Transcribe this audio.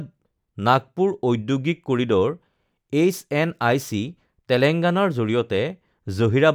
নাগপুৰ ঔদ্যোগিক corridor HNIC, তেলেংগনাৰ জৰিয়তে জহিৰাবাদ